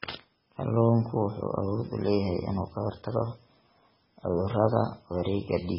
Kalluunku wuxuu awood u leeyahay inuu ka hortago cudurrada wareegga